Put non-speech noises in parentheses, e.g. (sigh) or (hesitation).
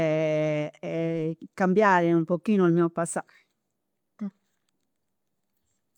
e cambiare un pochino il mio passato (hesitation)